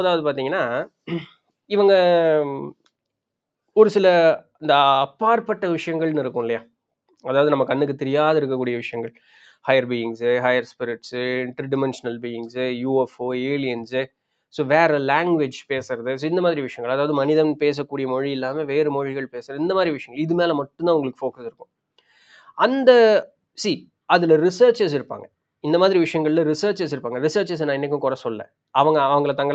ஒன்பதாவது பார்த்தீங்கன்னா இவங்க ஒரு சில இந்த அப்பாற்பட்ட விஷயங்கள்னு இருக்கும் இல்லையா அதாவது நம்ம கண்ணுக்கு தெரியாத இருக்கக்கூடிய விஷயங்கள் higher beings higher spirits interdimensional beings UFO aliens so வேறு லாங்குவேஜ் பேசுகிறது ஸோ இந்த மாதிரி விஷயங்கள் அதாவது மனிதன் பேசக்கூடிய மொழி இல்லாமல் வேறு மொழிகள் பேசுகிறது இந்த மாதிரி விஷயங்கள் இது மேலே மட்டும்தான் உங்களுக்கு ஃபோக்கஸ் இருக்கும் அந்த சி அதில் ரிசர்ச்சர்ஸ் இருப்பாங்க இந்த மாதிரி விஷயங்களில் ரிசர்ச்சர்ஸ் இருப்பாங்க ரிசர்ச்சர்ஸ் நான் இன்றைக்கும் குறை சொல்ல அவங்க அவங்கள தங்களை